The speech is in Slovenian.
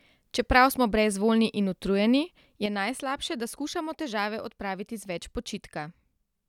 Čeprav smo brezvoljni in utrujeni, je najslabše, da skušamo težave odpraviti z več počitka.